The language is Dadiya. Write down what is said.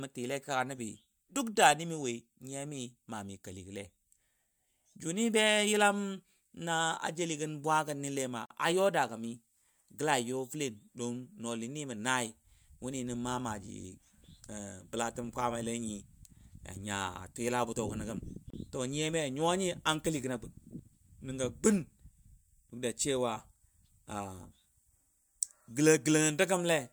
dul nɔlatəm tama bwila